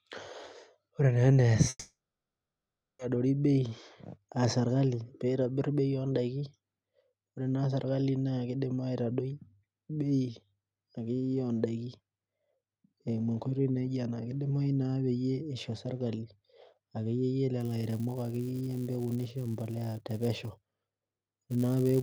Ore naa enaas naitobiri bei esirkali peitabir bei ontaiki ore naa serkali naa keidim aitadoi bei akeyie oondaki eeimu enkoitoi naijio ena keidimayu naa peyie isho serkali akeyie lelo airemok neisho empolea tepesho ore naa pepuo